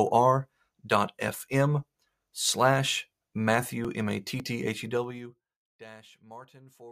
O R dot FM slash Matthew, M A T T H E W dash Martin